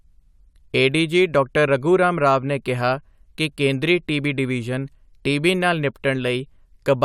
ADG ਡਾ. ਰਘੂਰਾਮ ਰਾਵ ਨੇ ਕਿਹਾ ਕਿ ਕੇਂਦਰੀ ਟੀਬੀ ਡਿਵੀਜਨ ਟੀਬੀ ਨਾਲ ਨਿਪਟਣ ਲਈ